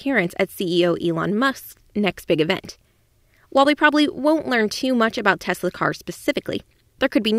appearance at CEO Elon Musk's next big event. While we probably won't learn too much about Tesla cars specifically, there could be